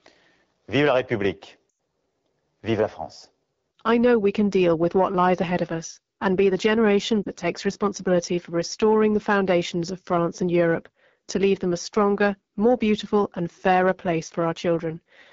Vive la République. Vive la France. I know we can deal with what lies ahead of us and be the generation that takes responsibility for restoring the foundations of France and Europe to leave them a stronger, more beautiful, and fairer place for our children.